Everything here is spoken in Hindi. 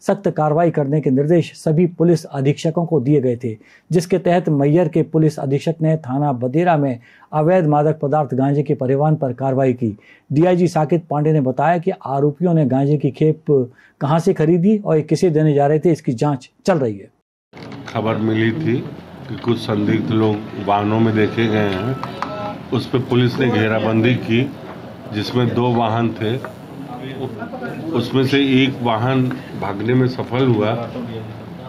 सख्त कार्रवाई करने के निर्देश सभी पुलिस अधीक्षकों को दिए गए थे जिसके तहत मैयर के पुलिस अधीक्षक ने थाना बदेरा में अवैध मादक पदार्थ गांजे के परिवहन पर कार्रवाई की डीआईजी साकित पांडे ने बताया कि आरोपियों ने गांजे की खेप कहाँ से खरीदी और ये किसे देने जा रहे थे इसकी जाँच चल रही है खबर मिली थी कि कुछ संदिग्ध लोग वाहनों में देखे गए हैं उस पर पुलिस ने घेराबंदी की जिसमें दो वाहन थे उसमें से एक वाहन भागने में सफल हुआ